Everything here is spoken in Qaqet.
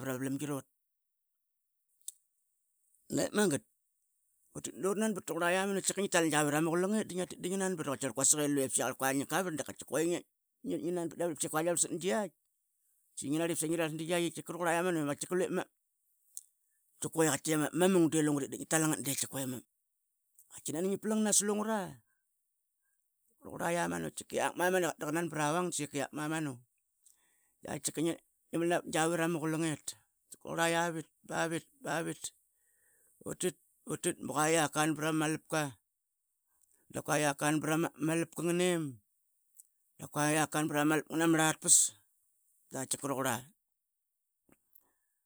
navra ma vlamgi rot. Dip magat utit durnabat tanqura iamanu tkika ngi tal gavit ama qlunget dingia tit dingi nanbat tkiakar quasik i lue i katkiakarl que qavarl tkika ngi nanbat buka ngia varlsat ningiat dingi navlep saiyi ngi rarlas sada di gi at tkika rauqura iamanu. Tkika ama mung diama slurlngat ingi tal ngat nani ngi plangnas slungra ranqriva iamanu tkikiak mamanu katit daka na pravang da salyika yiak mamu da tkika ngi mal navat gavit ama qlunget ranqura iavit bavit bavit. Utit utit buka iak kanbra ma malpka da qua iak kanbra ma malpka- ngnem da qua rak kanbra ma malpka-ngnamarlatpus dakatkika vauqura